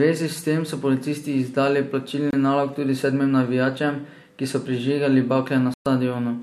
zvezi s tem so policisti izdali plačilni nalog tudi sedmim navijačem, ki so prižigali bakle na stadionu.